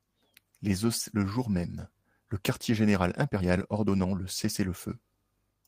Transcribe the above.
Les le jour même, le quartier-général impérial ordonnant le cessez-le-feu.